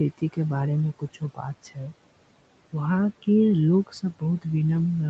में कुछ तथ्य छे । वहां के लोग सब बहुत विनम्र